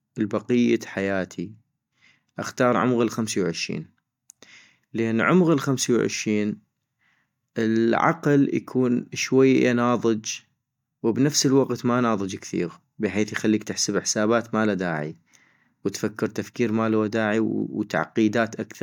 لبقية حياتي ، اختار عمغ الخمسي وعشين ، لان عمغ الخمسي وعشين العقل يكون شوية ناضج وبنفس الوقت ما ناضج كثيغ بحيث يخليك تحسب حسابات مالها داعي، وتفكر تفكير مالوا داعي وتعقيدات اكثغ